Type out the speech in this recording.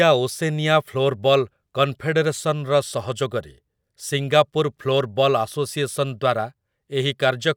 Oceania floorball କନଫେଡେରେସନ୍‌ର ସହଯୋଗରେ Singapore floorball association ଦ୍ୱାରା ଏହି